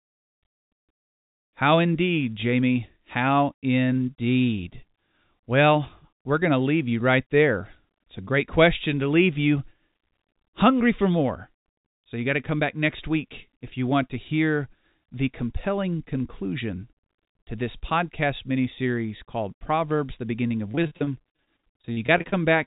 How indeed, Jamie? How indeed? Well, we're going to leave you right there. It's a great question to leave you hungry for more. So you got to come back next week if you want to hear the compelling conclusion to this podcast mini series called Proverbs, the Beginning of Wisdom. So you got to come back.